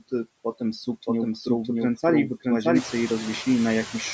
buty, potem suknię, którą wykręcali w łazience i rozwiesili na jakimś